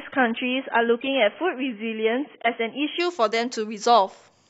countries are looking at food resilience as an issue for them to resolve